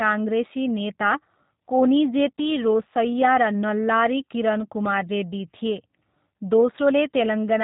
काङ्ग्रेसी नेता कोनिजेती रोसैया र नल्लारी किरण कुमार रेड्डी थिए, दोस्रोले तेलङ्गानाको